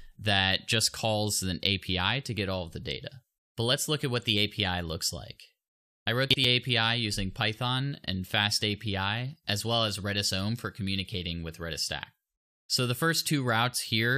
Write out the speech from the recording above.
that just calls an API to get all of the data. But let's look at what the API looks like. I wrote the API using Python and FastAPI, as well as Redis OM for communicating with Redis Stack. So the first two routes here